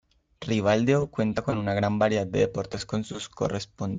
Ribadeo cuenta con una gran variedad de deportes, con sus correspondientes